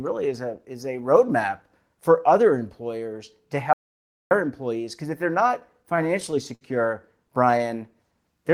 really is a is a roadmap for other employers to help their employees because if they're not financially secure, Brian they're